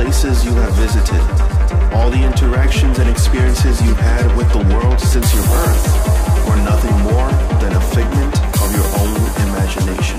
places you have visited, all the interactions and experiences you've had with the world since your birth,